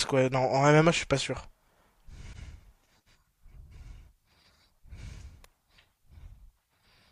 quoi Non, en MMA, je suis pas sûr.